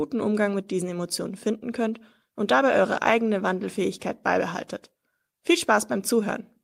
guten Umgang mit diesen Emotionen finden könnt und dabei eure eigene Wandelfähigkeit beibehaltet. Viel Spaß beim Zuhören.